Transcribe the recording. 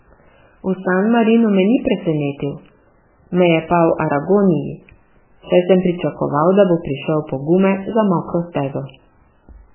V San Marinu me ni presenetil, me je pa v Aragoniji, saj sem pričakoval, da bo prišel po gume za mokro stezo.